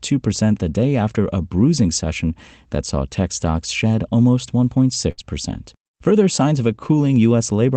1.2% the day after a bruising session that saw tech stocks shed almost 1.6%. Further signs of a cooling U.S. labor